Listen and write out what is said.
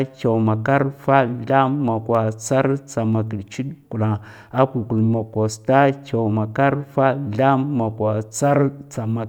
chaw, makar, fad, zlam, mokwa, tsarrd, tsamakid, chudè, kulla. a kulkul mokwa. stad, chaw, makar,